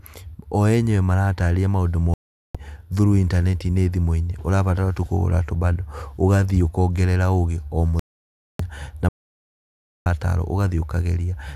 O enyewe maratarĩria maũndũ ma through intaneti-inĩ thimũ-inĩ ũrabatara tu kũgũra tũbando ũgathiĩ ũkongerera ũgĩ o mũthenya na ũratarwo ũgathiĩ ũkageria,